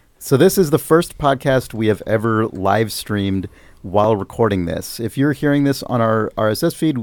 so this is the first podcast we have ever live streamed while recording this. If you're hearing this on our RSS feed,